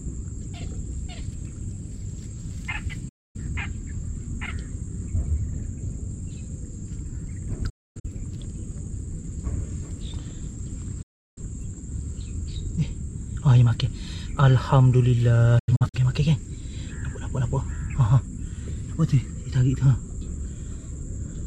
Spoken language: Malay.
Oh, ya makan. Alhamdulillah, ya makan, ya makan kan. Apa apa apa. Ha ha. Apa tu? Dia tarik tu ha.